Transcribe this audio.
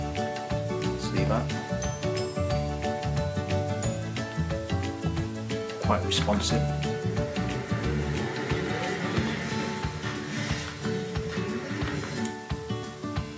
See that? Quite responsive.